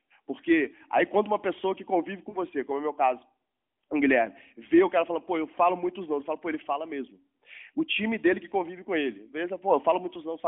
Porque aí quando uma pessoa que convive com você, como é o meu caso, o Guilherme, vê o cara falando, pô, eu falo muitos não, eu falo, pô, ele fala mesmo. O time dele que convive com ele, vê, pô, eu falo muitos não,